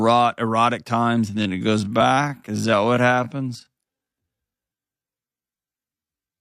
wrought erotic times and then it goes back is that what happens